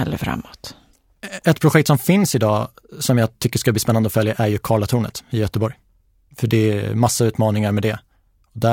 framåt? Ett projekt som finns idag som jag tycker ska bli spännande att följa är ju Karlatornet i Göteborg. För det är massa utmaningar med det. Där,